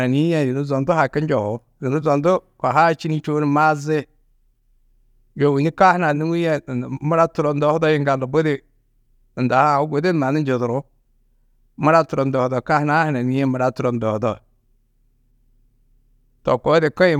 hananîe yunu zondu haki njohú, yunu zondu kohaar činî čûwo ni mazi. Yoo ôwonni ka hunã nûŋie mura turo ndohudo yiŋgaldu budi unda ha aũ gudi di mannu njudurú. Mura turo ndohudo ka hunã hananîe mura turo ndohudo. To koo di ko-ĩ